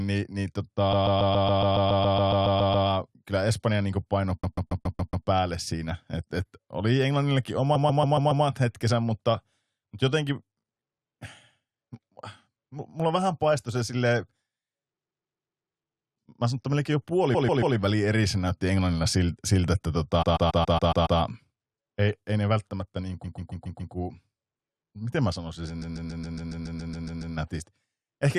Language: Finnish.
niin, niin tota, kyllä Espanja niin paino päälle siinä. Et, et oli Englannillekin omat hetkensä, mutta – mutta jotenkin mulla vähän paisto se silleen, mä sanon, että melkein jo puoliväli se näytti Englannilla siltä, että tota, ei, ei ne välttämättä niin kuin, miten mä sanoisin sen nätisti. Ehkä